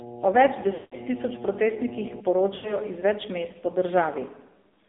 O več deset tisoč protestnikih poročajo iz več mest po državi.